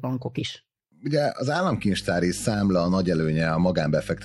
bankok is. Ugye az államkincstári számla a nagy előnye a magánbefektetők